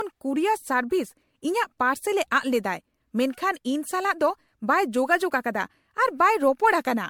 Courier service ᱤᱧᱟᱹᱜ ᱯᱟᱨᱥᱮᱞᱮ ᱟᱫ ᱞᱮᱫᱟᱭ ᱢᱮᱱᱠᱷᱟᱱ ᱤᱧ ᱥᱟᱞᱟᱜ ᱫᱚ ᱵᱟᱭ ᱡᱳᱜᱟᱡᱳᱜ ᱟᱠᱟᱫᱟ ᱟᱨ ᱵᱟᱭ ᱨᱚᱯᱚᱲ ᱟᱠᱟᱱᱟ ᱾